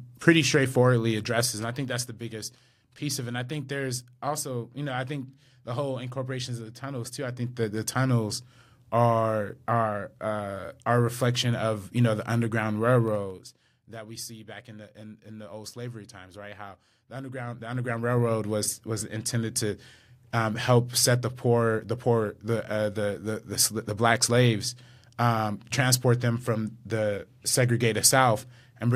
pretty straightforwardly addresses. And I think that's the biggest piece of it. And I think there's also, you know, I think the whole incorporations of the tunnels too. I think that the tunnels are are uh, are reflection of you know the underground railroads that we see back in the in, in the old slavery times, right? How the underground the underground railroad was was intended to um, help set the poor the poor the uh, the, the, the the black slaves um, transport them from the segregated South and